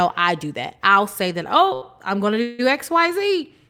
I do that. I'll say that, oh, I'm going to do XYZ.